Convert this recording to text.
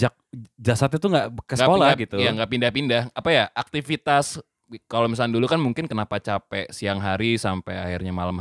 jasadnya tuh nggak ke sekolah gak, gitu. Iya nggak pindah-pindah. Apa ya aktivitas kalau misalnya dulu kan mungkin kenapa capek siang hari sampai akhirnya malam